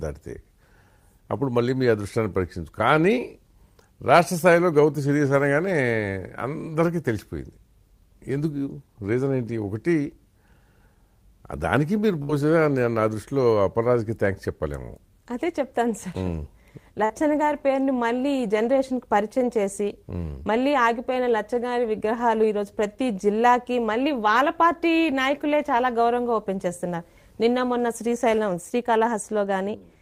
దాటితే అప్పుడు మళ్ళీ మీ అదృష్టాన్ని పరీక్షించు కానీ రాష్ట్ర స్థాయిలో గౌతి సిరీస్ అనగానే అందరికీ తెలిసిపోయింది ఎందుకు రీజన్ ఏంటి ఒకటి దానికి మీరు బహుశా నేను నా దృష్టిలో అపరాధికి థ్యాంక్స్ చెప్పలేము అదే చెప్తాను సార్ లచ్చన్ గారి పేరుని మళ్ళీ ఈ జనరేషన్కి పరిచయం చేసి మళ్ళీ ఆగిపోయిన లచ్చ గారి విగ్రహాలు ఈరోజు ప్రతి జిల్లాకి మళ్ళీ వాళ్ళ పార్టీ నాయకులే చాలా గౌరవంగా ఓపెన్ చేస్తున్నారు నిన్న మొన్న శ్రీశైలం శ్రీకాళహస్తిలో కానీ